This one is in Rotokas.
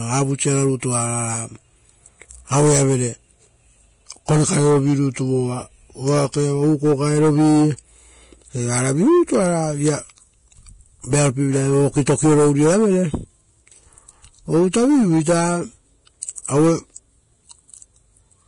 avusara rutu, oara aueavere. Korekare rovii rutuva vova ukoo gaerovi, evaravi rutu oaravia, vearopievira evo voki tokioro urioravere. Ovutavivuita aue.